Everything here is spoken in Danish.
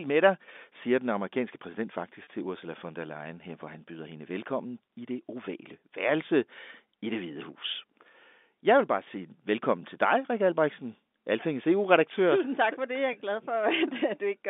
med dig, siger den amerikanske præsident faktisk til Ursula von der Leyen, her hvor han byder hende velkommen i det ovale værelse i det hvide hus. Jeg vil bare sige velkommen til dig, Rikke Albrechtsen, Altingens EU-redaktør. Tusind tak for det. Jeg er glad for, at du ikke gør